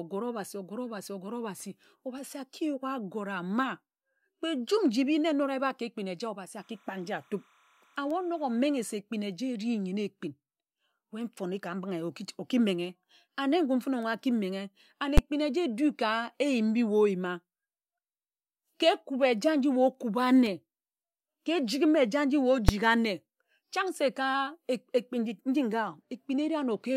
ogȯra obhasi ogȯra obhasi ogora obhasi obhasi aki yuk agore ama kpe njum nji ibi na enōd éba ekpin eja obhasi aki kpād nji atub. And ye onok omenghe se ekpin eja eri nyene ekpin weh nfone ka mbinghe eya oki menghe ane ngun fene aki menghe. And ekpin eja edú ka eyim mbi ye oyima. ka ekub eja nji weh okuba ane ka ejik eja nji ye ojigha nne chań se ka ekpin nji nga ekpin eri ano ka e